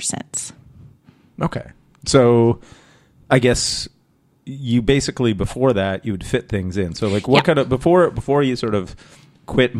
since. Okay. So I guess you basically before that you would fit things in. So like what yeah. kind of before before you sort of quit